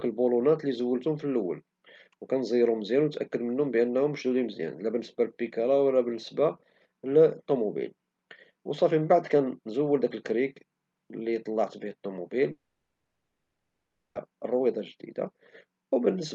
البولونات ليكنت زولت في الأول وكنزيروم مزيان ونتأكد منوم أنهم مشدودين مزيان لا بالنسبة للبيكالا ولا الطوموبيل. وصافي من بعد كنزول داك الكريك لي طلعت به على الرويدة الجديدة ، وبالنسبة